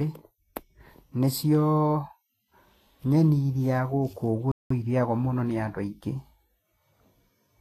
nĩcio nyeni iria gũkũ irĩagwo nĩ andũ aingĩ.